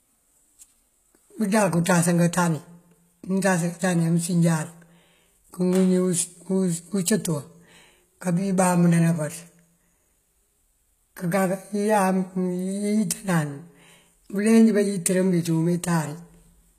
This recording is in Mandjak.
bunjáku ţasan katani. Mënţas pëntani amësinjar uncëţ wun kabí bambëna nampaţ. Kakayán mëlincëna nël bëlenj bayincërin ţí umetari